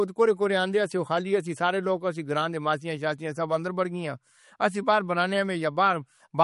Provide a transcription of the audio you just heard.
کوئی کوریا سے خالی کا سارے لوگ شری دیوی کا نام معصومیا سب اندر پڑی ہیں۔ اسی باہر بنانے میں۔ باہر